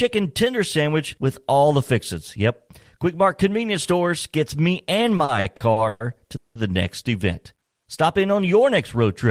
chicken tender sandwich with all the fixins. Yep, Quick Mart convenience stores gets me and my car to the next event. Stop in on your next road trip.